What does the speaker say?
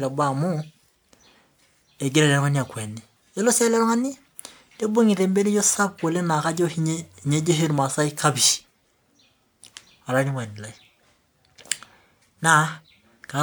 teboo amu egira eletungani akweni nibungita embeneyio sapuk oleng na ninye ejo irmaasai kapishi olaininingoni lai na kalo